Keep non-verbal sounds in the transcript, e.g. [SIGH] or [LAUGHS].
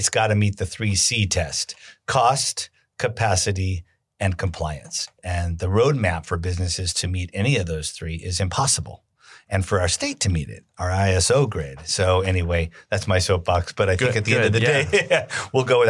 it's got to meet the three c test cost capacity and compliance and the roadmap for businesses to meet any of those three is impossible and for our state to meet it, our ISO grid. So anyway, that's my soapbox. But I good, think at the good, end of the yeah. day, [LAUGHS] we'll go with